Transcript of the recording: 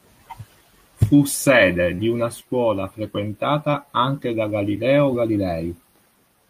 Fu sede di una scuola frequentata anche da Galileo Galilei.